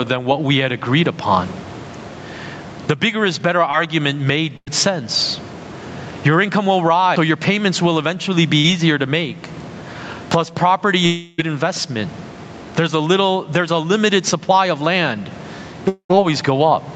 than what we had agreed upon. The bigger is better argument made good sense. Your income will rise, so your payments will eventually be easier to make. Plus, property good investment. There's a little there's a limited supply of land. It always go up.